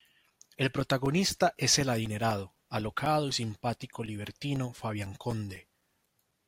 El protagonista es el adinerado, alocado y simpático libertino Fabián Conde.